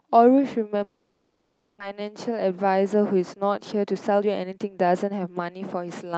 always remember financial advisor who is not share to sell you anything doesn't have money for his